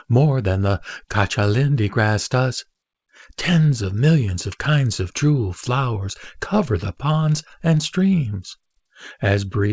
more than the cachalindé grass does. Tens of millions of kinds of jewel flowers cover the ponds and streams. As breezes